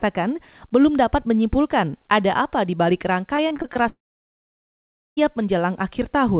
mengatakan belum dapat menyimpulkan ada apa di balik rangkaian kekerasan setiap menjelang akhir tahun.